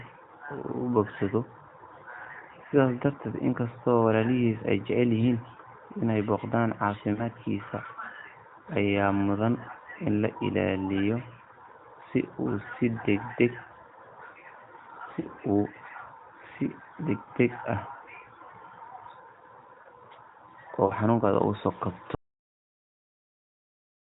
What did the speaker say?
u bogsadoh sethabdarteed inkastabo walalhis ay jaceelyahin inay noqdan cafimadkisa Aya muthan in la ilaliyoh si oo si dagdag oo xanunka ugu so koobtoh.